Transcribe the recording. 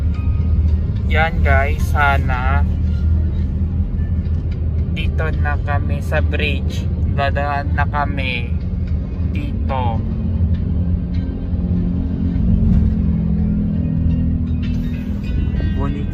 Yan guys, sana dito na kami sa bridge. Dadaan na kami dito.